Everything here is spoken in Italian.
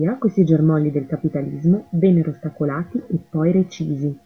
questi "germogli del capitalismo" vennero ostacolati e poi recisi.